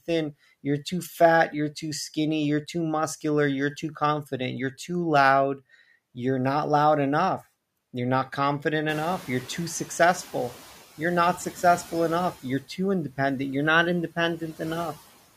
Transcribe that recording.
thin, you're too fat, you're too skinny, you're too muscular, you're too confident, you're too loud, you're not loud enough, you're not confident enough, you're too successful, you're not successful enough, you're too independent, you're not independent enough.